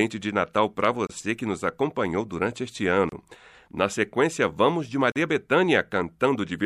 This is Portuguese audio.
de Natal para você que nos acompanhou durante este ano. Na sequência, vamos de Maria Bethânia cantando de